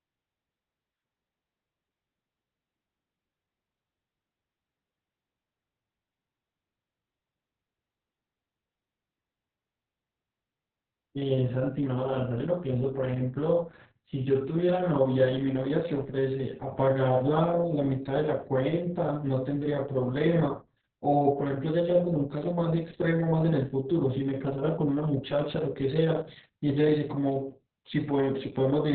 Eh, Santi, no, la verdad yo lo pienso, por ejemplo, si yo tuviera novia y mi novia se ofrece a pagar la, la mitad de la cuenta, no tendría problema. O, por ejemplo, ya llevándolo a un caso más extremo, más en el futuro, si me casara con una muchacha, lo que sea, y ella dice como, si, puede, si podemos